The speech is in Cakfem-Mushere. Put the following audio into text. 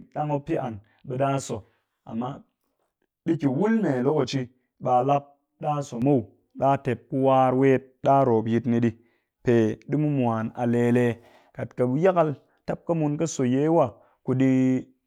ɗang mop pɨ an ɓe ɗa so. Amma ɗi ki wul mee locaci ɓa lap ɗa so muw, ɗa tep ku war wet ɗarop yit ni pe ɗi mu mwan a le le. Kat ƙɨ yakal tap ƙɨ mun ƙɨ so yawa ku ɗi.